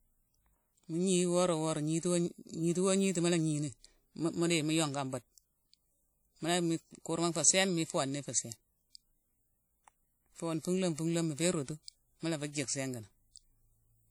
Mu gni yi wora wora, ngnito gniti mu la gnini ni, mu déye mu yongu an bude, mu la yick mu kurma nfé sééne mi ifona ifé sééne. I fone funlane- funlane mu fé rotu, mu la fu jick singana.